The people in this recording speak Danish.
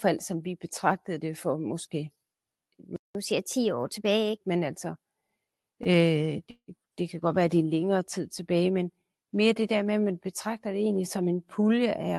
som vi betragtede det for måske, nu siger jeg 10 år tilbage, ikke? men altså, øh, det, det kan godt være, at det er længere tid tilbage, men mere det der med, at man betragter det egentlig som en pulje af